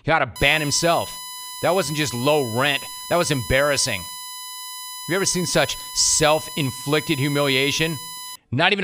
got to ban himself. That wasn't just low rent, that was embarrassing. Have you ever seen such self inflicted humiliation? Not even